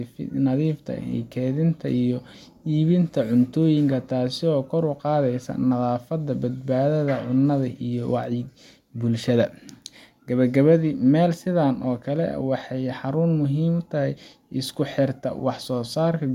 nadiifta ah ee kaydinta iyo iibinta cuntooyinka, taasoo kor u qaadaysa nadaafadda, badbaadada cunada, iyo wacyiga bulshada. Gabagabadii, meel sidan oo kale ah waa xarun muhiim ah oo isku xirta wax soo saarka